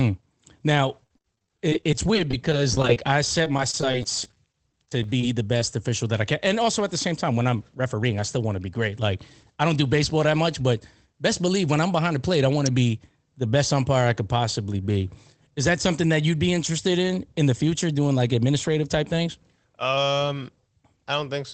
Mm. Now, it, it's weird because like I set my sights to be the best official that I can, and also at the same time when I'm refereeing, I still want to be great. Like I don't do baseball that much, but best believe when I'm behind the plate, I want to be the best umpire I could possibly be. Is that something that you'd be interested in in the future, doing like administrative type things? Um, I don't think